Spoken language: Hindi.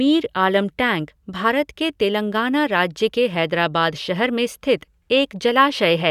मीर आलम टैंक भारत के तेलंगाना राज्य के हैदराबाद शहर में स्थित एक जलाशय